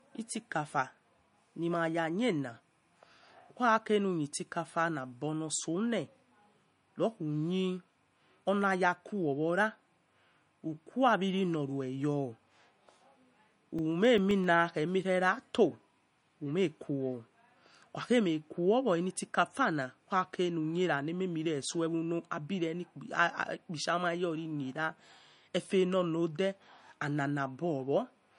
Isikafa ni ma ya khe na ukha kere lukhe isikafa nebolosoye louchi olakuowora, ukha wici wokwe yo, umay mina khe eme rera to umaykho ukhaghe may kho aini isikafa na ukha kere ma onekhe efe lonode alala bowo